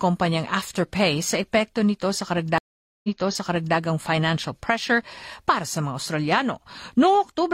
kumpanyang Afterpay sa epekto nito sa karagdagang financial pressure para sa mga Australiano. Noong Oktubre,